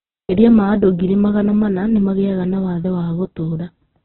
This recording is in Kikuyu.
Makĩria ma andũ ngiri magana mana nĩ magĩaga na wathe wa gũtũũra